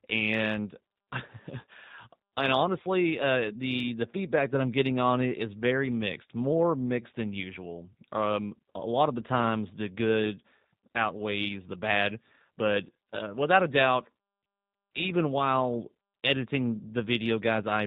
and and honestly, uh, the the feedback that I'm getting on it is very mixed, more mixed than usual. Um, a lot of the times, the good outweighs the bad, but uh, without a doubt, even while editing the video, guys, I